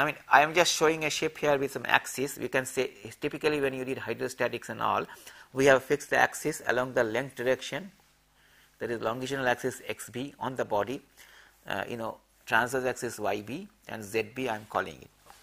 I mean I am just showing a shape here with some axis, we can say typically when you read hydrostatics and all, we have fixed the axis along the length direction that is longitudinal axis xb on the body, uh, you know transverse axis yb and zb I am calling it.